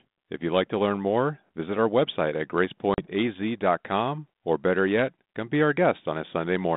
If you'd like to learn more, visit our website at gracepointaz.com, or better yet, come be our guest on a Sunday